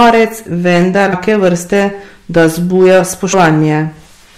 norec, vendar take vrste, da vzbuja spoštovanje.